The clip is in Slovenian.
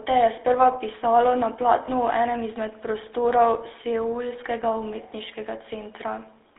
je sprva pisalo na platnu v enem izmed prostorov seulskega umetniškega centra.